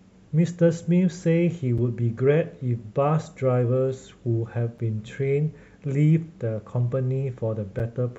Mister Smith say he would be glad if bus drivers who have been trained leave the company for the better